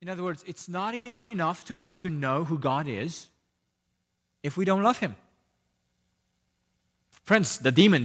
In other words, it's not enough to know who God is if we don't love Him. Friends, the demons